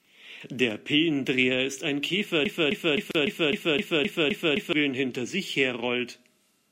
Der Pillendreher ist ein Käfer, Kugeln hinter sich her rollt.